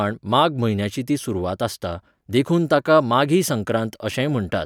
माघ म्हयन्याची ती सुरवात आसता, देखून ताका 'माघी संक्रांत' अशेंय म्हण्टात.